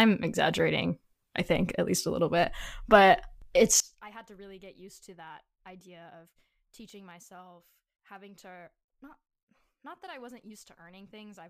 I'm exaggerating, I think, at least a little bit, but it's, I had to really get used to that idea of teaching myself, having to not, not that I wasn't used to earning things, I've